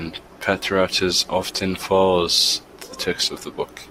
patriarchs often follows the text of the book.